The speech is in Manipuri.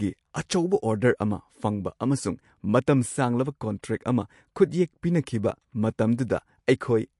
ꯑꯆꯧꯕ ꯑꯣꯔꯗꯔ ꯑꯃ ꯐꯪꯕ ꯑꯃꯁꯨꯡ ꯃꯇꯝ ꯁꯥꯡꯂꯕ ꯀꯟꯇ꯭ꯔꯦꯛ ꯑꯃ ꯈꯨꯠꯌꯦꯛ ꯄꯤꯅꯈꯤꯕ ꯃꯇꯝꯗꯨꯗ ꯑꯩꯈꯣꯏ